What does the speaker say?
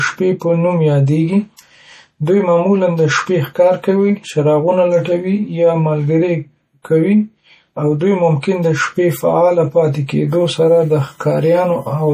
شپې په نوم یادیږي. دوی معمولا د شپې ښکار کوي، څراغونه لټوي، یا ملګری کوي، او دوی ممکن د شپې فعال پاتې کیدو سره د ښکاریانو او